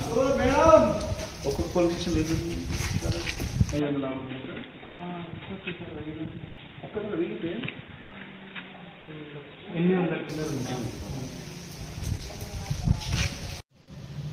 ఒక్కొక్క police station ఐదు వందల నాలుగు సార్ ఒక్కసారి నేను